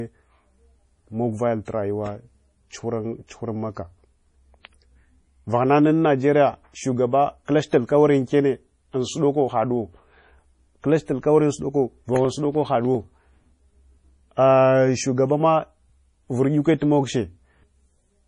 mogvayal tu rayuwa chunura chuhura un makkah vahensnun un nigeria shugaba kulach tul kuwari unkenne unsudoko haduwo kullach allawari unsudoko vaghun sudoko haduwo ayy' suulgasama vuryuke tumogche